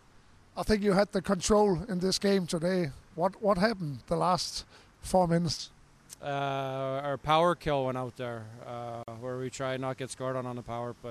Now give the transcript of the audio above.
I think you had the control in this game today. What what happened the last four minutes? Uh, our power kill went out there, uh, where we tried not get scored on on the power play.